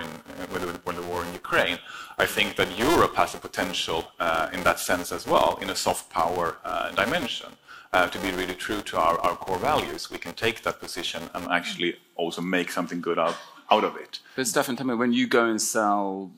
in uh, with, with, the war in Ukraine. I think that Europe has a potential uh, in that sense as well, in a soft power dimension. Uh, to be really true to our, our core values, we can take that position and actually also make something good out out of it. But Staffan, tell me, when you go and sell